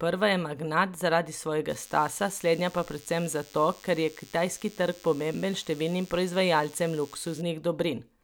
Prva je magnat zaradi svojega stasa, slednja pa predvsem zato, ker je kitajski trg pomemben številnim proizvajalcem luksuznih dobrin.